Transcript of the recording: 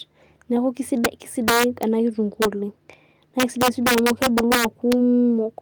neaku kisidai enakitungu olenga nakesidai amu kebulu aakumok